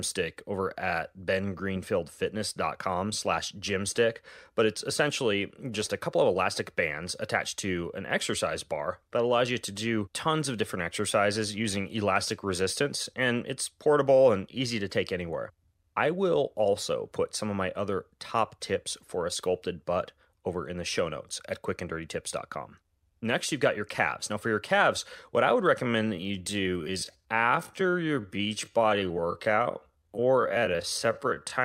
stick over at bengreenfieldfitness.com slash gym stick, but it's essentially just a couple of elastic bands attached to an exercise bar that allows you to do tons of different exercises using elastic resistance, and it's portable and easy to take anywhere. I will also put some of my other top tips for a sculpted butt over in the show notes at quickanddirtytips.com. Next, you've got your calves. Now, for your calves, what I would recommend that you do is after your beach body workout or at a separate time